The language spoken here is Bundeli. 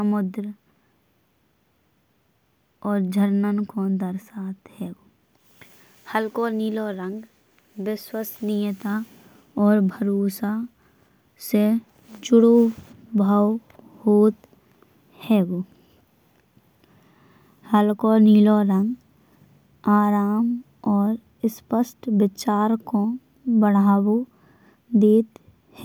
समुद्र और झरनन को दर्शत है। हलको नीला रंग विश्वासनीयता और भरोसा से छूरो भाव होत हैंगो। हलको नीला रंग आराम और स्पष्ट विचारन को बढ़ावो देत